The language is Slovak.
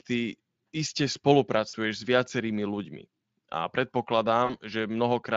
projekty iste spolupracuješ s viacerými ľuďmi. A predpokladám, že mnohokrát